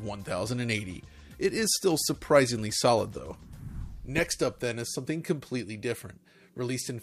1080. It is still surprisingly solid though. Next up then is something completely different. Released in